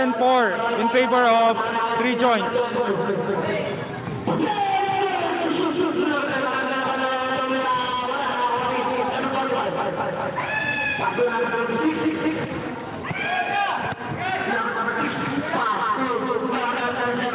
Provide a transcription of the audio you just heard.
10-4 in favor of three joints.